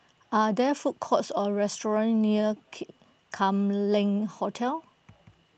are there food courts or restaurants near Kee Kam Leng Hotel